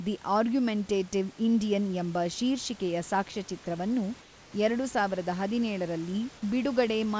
the argumentative Indian ಎಂಬ ಶೀರ್ಷಿಕೆಯ ಸಾಕ್ಷ್ಯಚಿತ್ರವನ್ನು ಎರಡು ಸಾವಿರದ ಹದಿನೇಳರಲ್ಲಿ ಬಿಡುಗಡೆ